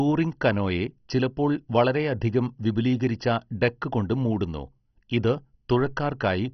touring കനോയെ ചിലപ്പോൾ വളരെയധികം വിപുലീകരിച്ച ഡെക്ക് കൊണ്ട് മൂടുന്നു, ഇത് തുഴക്കാർക്കായി